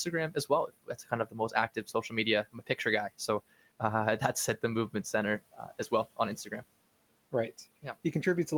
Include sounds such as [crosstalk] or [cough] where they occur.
Instagram as well. If that's kind of the most active social media. I'm a picture guy, so [laughs] uh, that's at the Movement Centre as well on Instagram. Right. Yeah. He contributes a